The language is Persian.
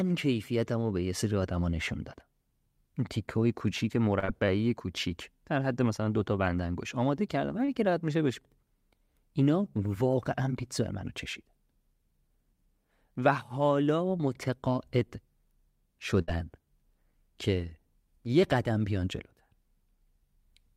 کیفیتم رو به یه سری آدما نشون دادم تیکه های کوچیک مربعی کوچیک در حد مثلا دو تا بند آماده کردم هر که رد میشه بهش اینا واقعا پیتزا منو چشید و حالا متقاعد شدن که یه قدم بیان جلو